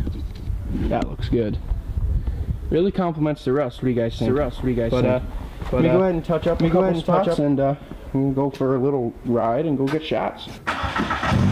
That looks good. Really complements the rest. What do you guys think? But uh, let me go ahead and touch up a couple spots and uh, we will go for a little ride and go get shots.